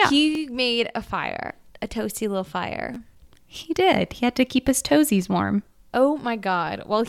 He made a fire, a toasty little fire. He did. He had to keep his toesies warm. Oh my god. Well,